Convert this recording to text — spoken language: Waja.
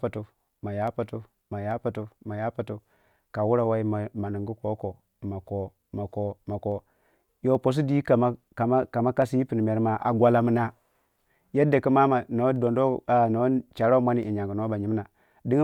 piitu maya piitu maya piitu meya piitu maya pittu meya piitu ka wurawei ma ningu koko mako mako mako yo posidii kama kasiyi pinu merma a gwallamina yadda ku no charwei mwane yi gyanguma no ba gyimina dingin